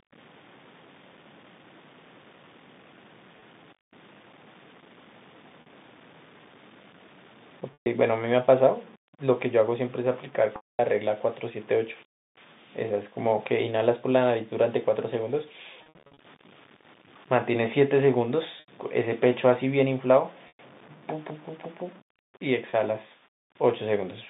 ok, bueno, a mí me ha pasado, lo que yo hago siempre es aplicar la regla cuatro siete ocho Esa es como que inhalas por la nariz durante 4 segundos, mantienes 7 segundos, co- ese pecho así bien inflado pu, pu, pu, pu, pu, y exhalas 8 segundos,